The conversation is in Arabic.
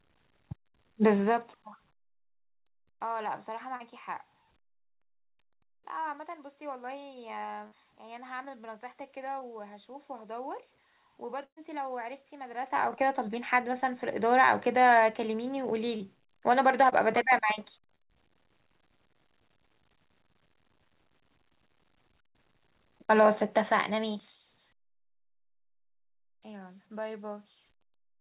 بالظبط صح اه لا بصراحه معاكي حق لا عامة بصي والله آه، يعني انا هعمل بنصيحتك كده وهشوف وهدور وبرضه انت لو عرفتي مدرسة او كده طالبين حد مثلا في الإدارة او كده كلميني وقوليلي وانا برضه هبقى بتابع معاكي خلاص اتفقنا ماشي يلا باي باي